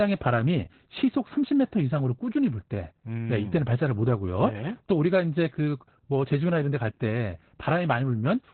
바람이 시속 30m 이상으로 꾸준히 불때 네, 음. 네, 이때는 발사를 못 하고요. 네. 또 우리가 이제 그뭐 제주나 이런 데 갈 때 바람이 많이 불면